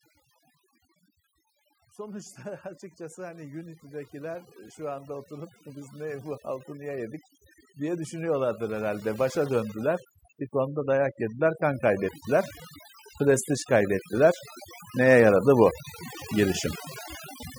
Sonuçta açıkçası hani Unity'dekiler e, şu anda oturup biz ne bu altı niye yedik diye düşünüyorlardır herhalde. Başa döndüler. Bir ton da dayak yediler, kan kaybettiler. Prestij kaybettiler. Neye yaradı bu girişim?